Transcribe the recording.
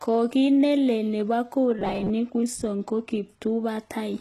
nelel nebo kurani Wisconsin ko kiptubatai.